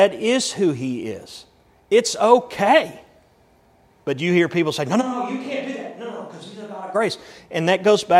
That is who He is. It's okay. But you hear people say, no, no, no, you can't do that. No, no, no, because He's a God of grace. And that goes back